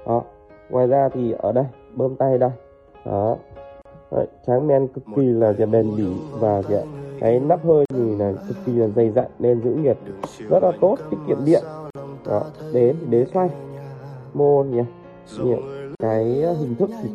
đó ngoài ra thì ở đây bơm tay đây đó Đấy, tráng men cực kỳ là bền bỉ và kìa, cái nắp hơi thì là cực kỳ là dày dặn nên giữ nhiệt rất là tốt tiết kiệm điện đó đến đế xoay mô nhỉ nhiều cái hình thức thì